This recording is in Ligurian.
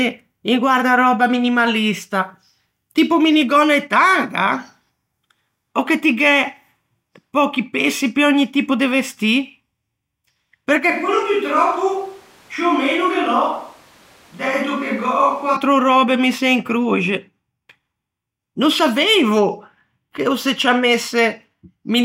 un guardaröba minimalista. Tipo minigònna e tanga? Ò che ti gh'æ pöchi pessi pe ògni tipo de vestî? Perché quello purtròppo ciù ò meno ghe l'ò, dæto che gh'ò quattro röbe misse in croxe. No saveivo che se ciammesse